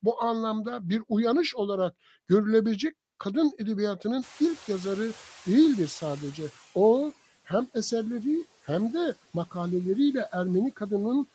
bu anlamda bir uyanış olarak görülebilecek kadın edebiyatının ilk yazarı değildir sadece. O hem eserleri hem de makaleleriyle Ermeni kadının